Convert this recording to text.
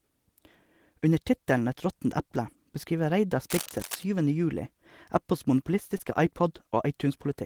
Under tittelen "Et råttent eple" beskriver Reidar Spigseth 7. juli Apples monopolistiske iPod- og iTunes-politikk.